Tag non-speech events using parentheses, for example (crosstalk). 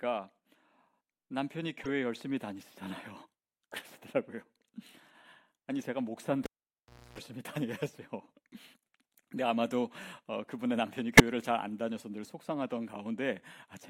남편이 교회 열심히 다니시잖아요. (laughs) 그러시더라고요. 아니 제가 목사인데 열심히 다녀야죠. 근데 아마도 어, 그분의 남편이 교회를 잘 안 다녀서 늘 속상하던 가운데 아, 제